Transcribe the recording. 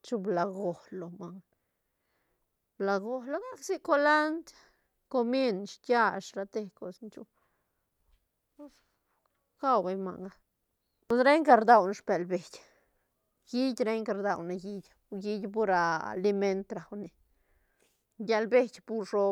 Chu blajo lo manga, blajo la gac sic colandr, comín, shiit kiash rate cos ni chu gau beñ manga pus renga radua ne sbel beit hiit renca rdaune hiit hui hiit pur liment rua nic llal beit pur shob